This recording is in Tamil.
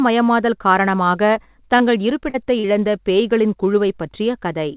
நகரமயமாதல் காரணமாக தங்கள் இருப்பிடத்தை இழந்த பேய்களின் குழுவைப் பற்றிய கதை.